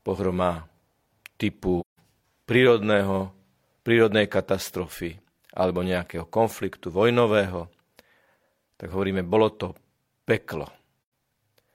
pohroma typu prírodného, prírodnej katastrofy alebo nejakého konfliktu vojnového, tak hovoríme, bolo to peklo.